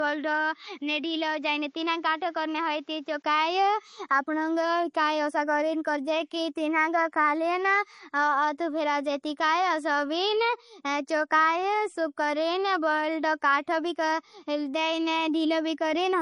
पुणंग काई ऐसा करें। करे की तिना गाो खा लेना अथू फेलाजेती काई ओसा वीन चो काई ओसा करें बॉल्ड़ो काठो भी कर धे। हिने धीलो भी करें